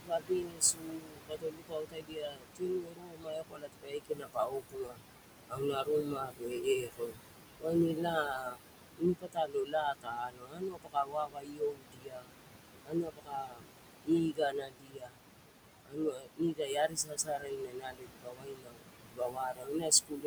pa besu pa lukautedia. Tioni ruma, eko ala tape aikaina pa oku ana ruma pe eko. Waini laa, ini patalo laa ta alo sala anua paka wawaiodia anua paka iganadia anua nida ia ari sasaraina nalo dipa wainau, inau ena skul